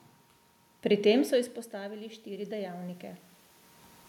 Pri tem so izpostavili štiri dejavnike.